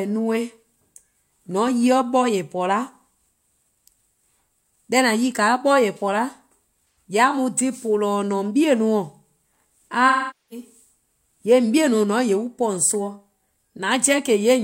:eh no-eh, :mor :an 'ye 'de 'bor-yor-eh :po 'da, deh :an yi-a 'bor-yor-eh po 'da, :yee' a mu dhih polo :mor-: 'dekorn: :on 'bei', :mor a :yee' :on 'bei' :dao' an po :on son bo. :yee' :an 'jeh :ke :on